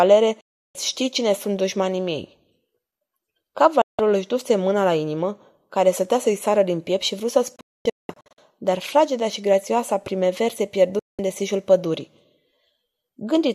cavalere, veți ști cine sunt dușmanii mei. Cavalerul își duse mâna la inimă, care stătea să-i sară din piept și vrut să spună ceva, dar frageda și grațioasa primeverse pierduse în desișul pădurii.